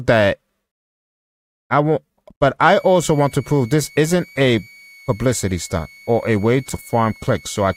that I won't. But I also want to prove this isn't a publicity stunt or a way to farm clicks, so I